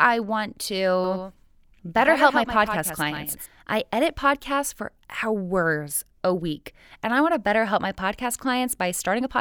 I want to better help my podcast clients. I edit podcasts for hours a week, and I want to better help my podcast clients by starting a